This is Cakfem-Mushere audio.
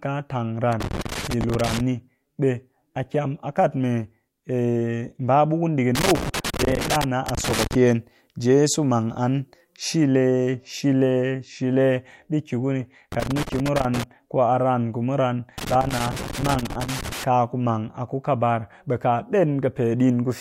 ka tang ran yi lu ran ni, be a kyam a kat mee mba bukun ɗigin muw ɓe ɗa nna a so kakyen jeso mang an shile shile shile ɗi ki ku ni kat mu ki mu ran ku a ran ku mu ran ɓa nna mang an kaku mang a ku ƙabar ɓe ka ɗen ka pe ɗiin ku